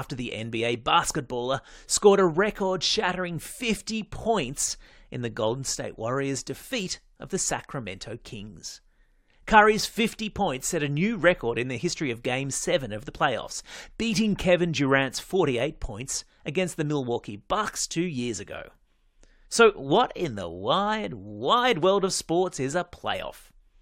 after the NBA basketballer scored a record shattering 50 points in the Golden State Warriors' defeat of the Sacramento Kings. Curry's 50 points set a new record in the history of Game 7 of the playoffs, beating Kevin Durant's 48 points against the Milwaukee Bucks two years ago. So, what in the wide, wide world of sports is a playoff?